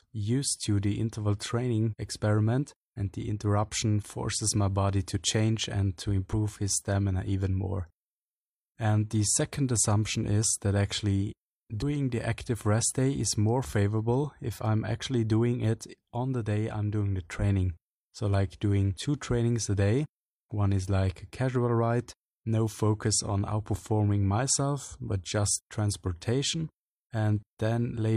used to the interval training experiment and the interruption forces my body to change and to improve his stamina even more. And the second assumption is that actually doing the active rest day is more favorable if I'm actually doing it on the day I'm doing the training. So, like doing two trainings a day, one is like a casual ride, no focus on outperforming myself, but just transportation. And then later